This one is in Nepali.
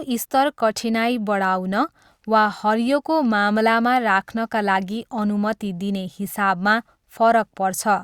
स्तर कठिनाइ बढाउन वा हरियोको मामलामा राख्नाका लागि अनुमति दिने हिसाबमा फरक पर्छ।